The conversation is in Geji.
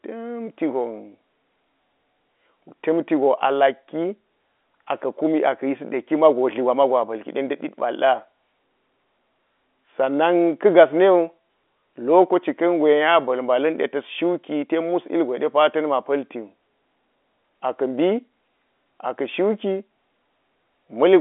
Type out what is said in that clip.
ta̱m tigon alalalai kima go aka̱ kumi aka yisi de dli gwak mau a ɓa̱l ki de nda ɗat bal ɗa. Sannan ka̱ ngas nawu lokaci ka̱n gwe nya mbal mbala̱n ta̱s shuki ten mas ilgwe ta̱ na̱ma pa̱lti wu aka̱ mbi aka̱ shuki ma̱hi